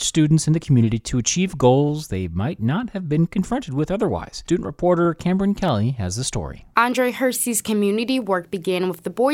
students in the community to achieve goals they might not have been confronted with otherwise. Student reporter Cameron Kelly has the story. Andre Hersey's community work began with the Boys